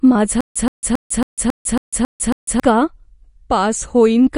माझा का? पास होईन